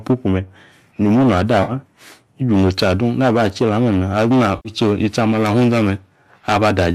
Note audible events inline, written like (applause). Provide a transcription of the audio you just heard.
puopu me̱ (unintelligible) naba achiela me̱me̱ azi na yitsi ame alaba puopu me̱ aba adaje